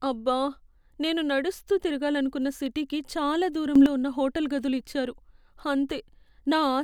అబ్బా! నేను నడుస్తూ తిరగాలనుకున్న సిటీకి చాలా దూరంలో ఉన్న హోటల్ గదులు ఇచ్చారు. అంతే నా